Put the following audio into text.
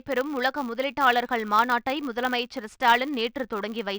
நடைபெறும் உலக முதலீட்டாளர்கள் மாநாட்டை முதலமைச்சர் ஸ்டாலின் நேற்று தொடங்கி